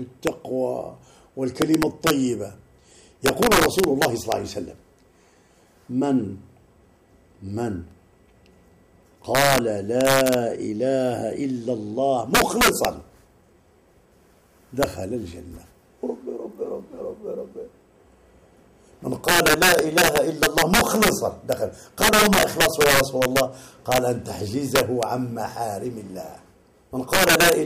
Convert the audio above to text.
التقوى والكلمة الطيبة يقول رسول الله صلى الله عليه وسلم من من قال لا إله إلا الله مخلصا دخل الجنة ربي ربي ربي ربي ربي من قال لا إله إلا الله مخلصا دخل قال وما إخلاصه يا رسول الله قال أن تحجزه عن محارم الله من قال لا